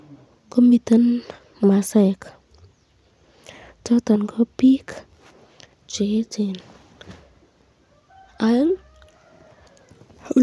komiten masaek choton ko bik cheechen aeng ak